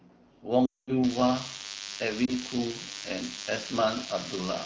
Wong Yoon Wah Edwin Koo and Azman Abdullah